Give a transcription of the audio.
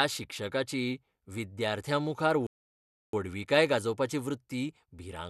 शिक्षकाची विद्यार्थ्यांमुखार व्हडविकाय गाजोवपाची वृत्ती भिरांकूळ